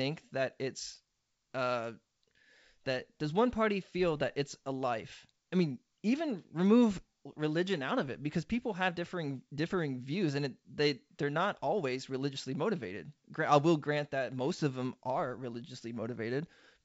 think that it's uh that does one party feel that it's a life? I mean, even remove religion out of it because people have differing differing views and it, they they're not always religiously motivated. I will grant that most of them are religiously motivated,